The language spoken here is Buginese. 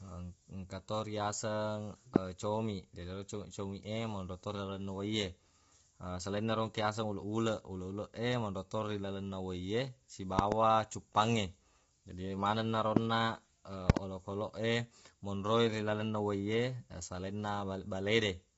engka to riyaseng comiq yenaro co- comiq e monro to ri lalenna uwaiye salainna ro engka yaseng uleq-uleq uleq-uleq e monro to ri lalenna uwaiye sibawa cuppangnge jadi yemanenna ro onnaq olokoloq e monroe ri lalenna uwaiye salainna bale de.